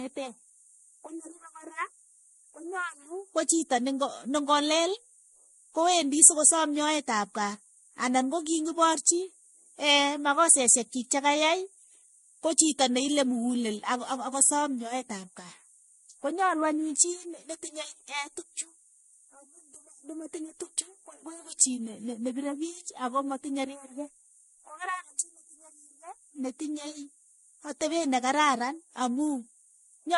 ng'etee, ko nerupee kora, ko nyalu ko chito ne ng'o ne ng'o leel kowendii sokosaam nyoeet ap kaat, anan ng'o ki poorchi makoseshek chiik cha kayai, ko chiito ne ile mukuulel ako- ako- akosaam nyoeet ap kaat. Ko nyalu anyun chii ne- ne tinyei tukchu amu ndu ma ndumatinyei tukchu ko- ko eku chii ne- ne nepiire piich ako matinye riirkee, ko kararan chii ne tinyei riirke netinyei atepeet nekararan amu